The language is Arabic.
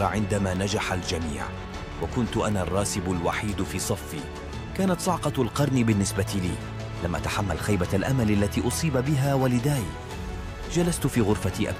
عندما نجح الجميع وكنت أنا الراسب الوحيد في صفي كانت صعقة القرن بالنسبة لي لم أتحمل خيبة الأمل التي أصيب بها والداي جلست في غرفتي